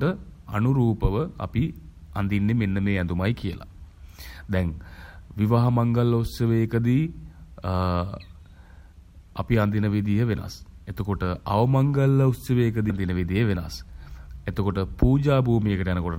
අනුරූපව අපි අඳින්නේ මෙන්න මේ ඇඳුමයි කියලා. දැන් විවාහ මංගල උත්සවයකදී අපි අඳින විදිය වෙනස්. එතකොට අවමංගල්‍ය උත්සවයකදී අඳින විදිය වෙනස්. එතකොට අවමංගල්‍ය උත්සවයකදී අපි අඳින විදිය වෙනස්. එතකොට පූජා භූමියකට යනකොට